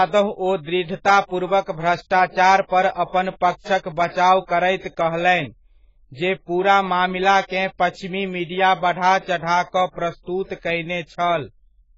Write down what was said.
बादहुँ ओ दृढ़तापूर्वक भ्रष्टाचार पर अपन पक्षक बचाव करैत कहलनि, जे पूरा मामिलाकेँ पच्छिमी मीडिया बढ़ा चढ़ा कऽ प्रस्तुत कयने छल।